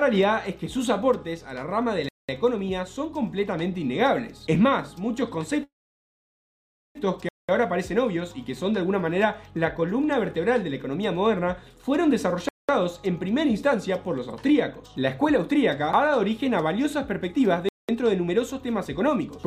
realidad es que sus aportes a la rama de la economía son completamente innegables. Es más, muchos conceptos que ahora parecen obvios y que son de alguna manera la columna vertebral de la economía moderna fueron desarrollados en primera instancia por los austríacos. La escuela austríaca ha dado origen a valiosos perspectivas dentro de numerosos temas económicos, como la ley de oferta